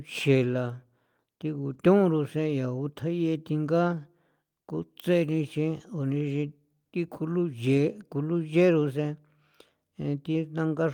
guche la thingu toon' rusen yaa nguthjayee thinga kutsenixin kunixin thi kjuluye' kjluye' rusen thi ndangaa